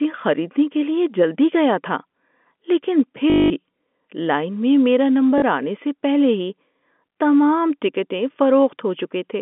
خریدنے کے لیے جلدی گیا تھا لیکن پھر بھی لائن میں میرا نمبر آنے سے پہلے ہی تمام ٹکٹیں فروخت ہو چکے تھے۔